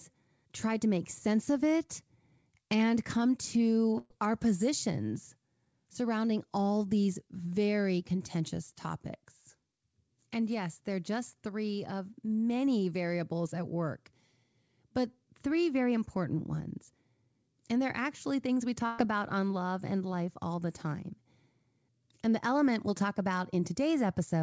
tried to make sense of it, and come to our positions surrounding all these very contentious topics. And yes, they're just three of many variables at work, but three very important ones and they're actually things we talk about on love and life all the time. And the element we'll talk about in today's episode